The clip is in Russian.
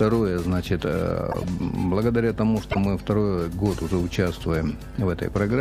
Второе, значит, э, благодаря тому, что мы второй год уже участвуем в этой программе,